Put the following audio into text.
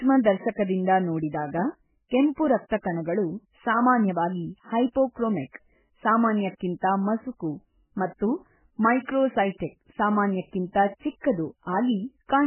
ಸೂಕ್ಷ್ಮದರ್ಶಕದಿಂದ ನೋಡಿದಾಗ ಕೆಂಪು ರಕ್ತ ಕಣಗಳು ಸಾಮಾನ್ಯವಾಗಿ ಹೈಪೋಕ್ರೊಮಿಕ್ (ಸಾಮಾನ್ಯಕ್ಕಿಂತ ಮಸುಕು) ಮತ್ತು ಮೈಕ್ರೋಸೈಟಿಕ್ (ಸಾಮಾನ್ಯಕ್ಕಿಂತ ಚಿಕ್ಕದು) ಆಗಿ